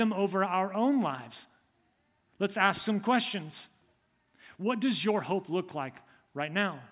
them over our own lives. Let's ask some questions. What does your hope look like right now?